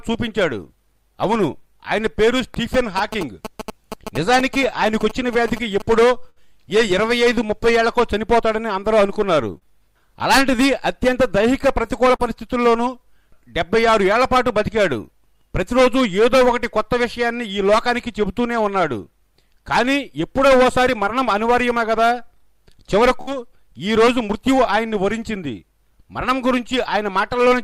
చూపించాడు అవును ఆయన పేరు స్టీఫెన్ హాకింగ్ నిజానికి ఆయనకొచ్చిన వ్యాధికి ఎప్పుడో ఏ ఇరవై ఐదు ముప్పై ఏళ్లకో చనిపోతాడని అందరూ అనుకున్నారు అలాంటిది అత్యంత దైహిక ప్రతికూల పరిస్థితుల్లోనూ డెబ్బై ఆరు పాటు బతికాడు ప్రతిరోజు ఏదో ఒకటి కొత్త విషయాన్ని ఈ లోకానికి చెబుతూనే ఉన్నాడు కానీ ఎప్పుడో ఓసారి మరణం అనివార్యమే కదా చివరకు ఈరోజు మృత్యువు ఆయన్ని వరించింది మరణం గురించి ఆయన మాటల్లోనే